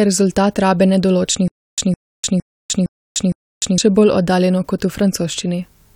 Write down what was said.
rezultat rabe nedoločnih še bolj oddaljeno kot v francoščini.